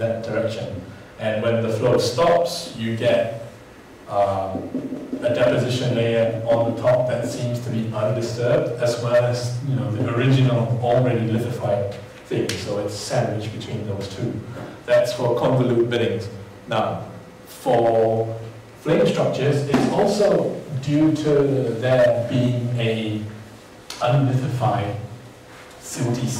that direction. And when the flow stops, you get um, a deposition layer on the top that seems to be undisturbed, as well as you know the original already lithified thing. So it's sandwiched between those two. That's for convolute beddings. Now, for flame structures, it's also due to there being a unlithified silty